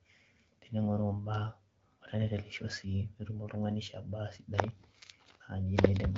teneng'oroo im'baa netum oltung'ani shabaa sidai naa keidim